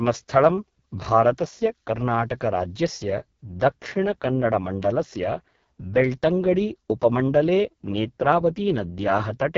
धर्मस्थळं, भारतस्य कर्णाटकराज्यस्य दक्षिणकन्नडमण्डलस्य बेळ्तङ्गडी उपमण्डले नेत्रावतीनद्याः तटे